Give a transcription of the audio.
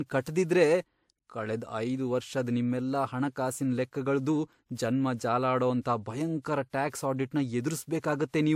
ಕಟ್ದಿದ್ರೆ, ಕಳೆದ್ ಐದ್ ವರ್ಷದ್ ನಿಮ್ಮೆಲ್ಲಾ ಹಣಕಾಸಿನ್ ಲೆಕ್ಕಗಳ್ದೂ ಜನ್ಮ ಜಾಲಾಡೋಂಥ ಭಯಂಕರ ಟ್ಯಾಕ್ಸ್ ಆಡಿಟ್ನ ಎದ್ರುಸ್ಬೇಕಾಗತ್ತೆ